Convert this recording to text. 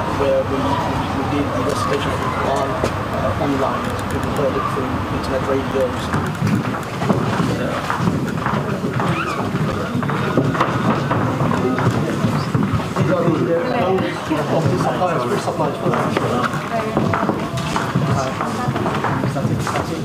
where we, we, did the recitation of the Quran uh, online. People heard it through internet radios. Yeah. so much for that.